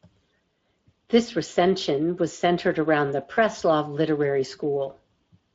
This recension was centred around the Preslav Literary School.